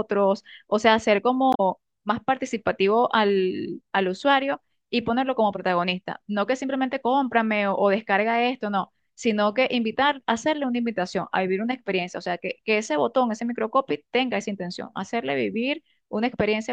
nosotros, o sea, hacer como más participativo al, al usuario y ponerlo como protagonista. No que simplemente cómprame o, o descarga esto, no, sino que invitar, hacerle una invitación a vivir una experiencia, o sea, que, que ese botón, ese microcopy tenga esa intención, hacerle vivir una experiencia